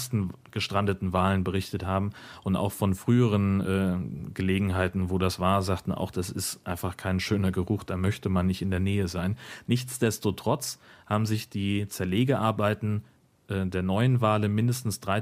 ersten gestrandeten Wahlen berichtet haben und auch von früheren äh, Gelegenheiten, wo das war, sagten auch, das ist einfach kein schöner Geruch, da möchte man nicht in der Nähe sein. Nichtsdestotrotz haben sich die Zerlegearbeiten äh, der neuen Wale mindestens